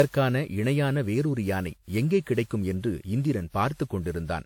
அதற்கான இணையான வேறொரு யானை எங்கே கிடைக்கும் என்று இந்திரன் பார்த்துக் கொண்டிருந்தான்.